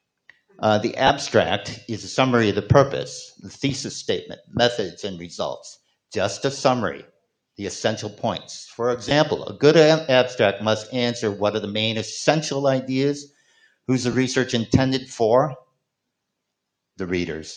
Uh, the abstract is a summary of the purpose, the thesis statement, methods, and results. Just a summary, the essential points. For example, a good abstract must answer what are the main essential ideas Who's the research intended for? The readers.